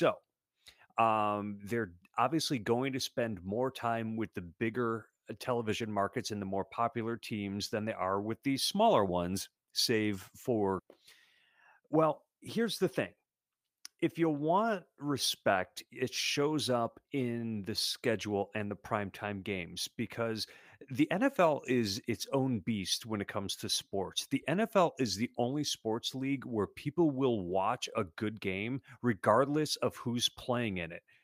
So um, they're obviously going to spend more time with the bigger uh, television markets and the more popular teams than they are with the smaller ones, save for Well, here's the thing if you want respect, it shows up in the schedule and the primetime games because the NFL is its own beast when it comes to sports. The NFL is the only sports league where people will watch a good game regardless of who's playing in it.